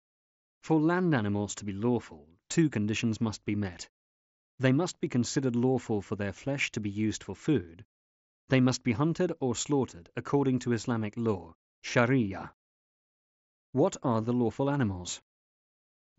For land animals to be lawful, two conditions must be met. They must be considered lawful for their flesh to be used for food. They must be hunted or slaughtered according to Islamic law, Sharia. What are the lawful animals?